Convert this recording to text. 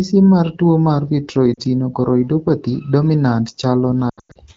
mar tuo mar Vitreoretinochoroidopathy dominant chalo nade?